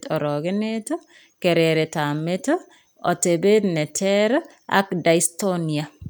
orogenet, kereret ab met, otebet neter ak dystonia